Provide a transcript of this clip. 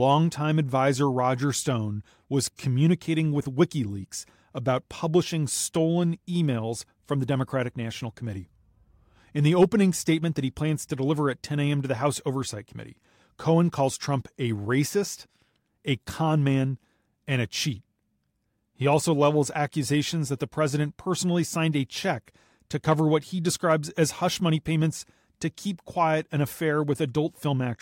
longtime advisor Roger Stone was communicating with WikiLeaks about publishing stolen emails from the Democratic National Committee. In the opening statement that he plans to deliver at 10 a.m. to the House Oversight Committee, Cohen calls Trump a racist, a con man, and a cheat. He also levels accusations that the president personally signed a check to cover what he describes as hush money payments to keep quiet an affair with adult film